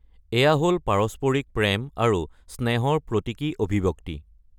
এয়া হ’ল পাৰস্পৰিক প্ৰেম আৰু স্নেহৰ প্ৰতীকী অভিব্যক্তি।